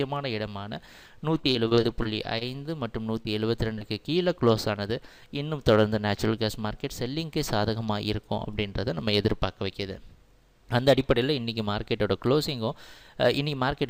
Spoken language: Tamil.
முக்கியமான இடமான நூற்றி எழுபது புள்ளி ஐந்து மற்றும் நூற்றி எழுபத்தி ரெண்டுக்கு கீழே க்ளோஸ் ஆனது இன்னும் தொடர்ந்து நேச்சுரல் கேஸ் மார்க்கெட் செல்லிங்கே சாதகமாக இருக்கும் அப்படின்றத நம்ம எதிர்பார்க்க வைக்கிது அந்த அடிப்படையில் இன்றைக்கி மார்க்கெட்டோட க்ளோசிங்கும் இன்றைக்கி மார்க்கெட்டோட